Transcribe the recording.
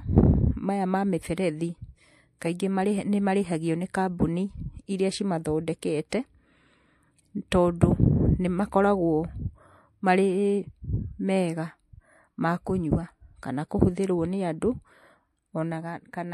maya ma mĩberethi, kaingĩ nĩ marĩhagio nĩ kambuni ĩria cimathondekete, tondũ nĩ makoragwo marĩ mega ma kũnyua kana kũhũthĩrwo, nĩ andũ, ona kana